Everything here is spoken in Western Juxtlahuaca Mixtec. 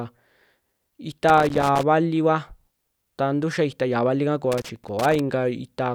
ra, itaa xiaa vali kua, taa ntuxa xiaa valika koa chi kua ika itaa